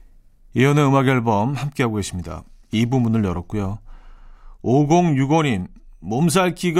이현우의 음악 앨범 함께하고 계십니다. 이부분을 열었고요. 5065님 몸살기가